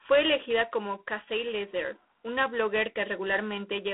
Fue elegida como Casey Letter, una blogger que regularmente lleva